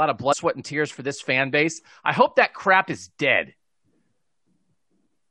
lot of blood, sweat, and tears for this fan base. I hope that crap is dead.